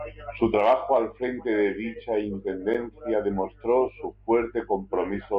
Su trabajo al frente de dicha Intendencia demostró su fuerte compromiso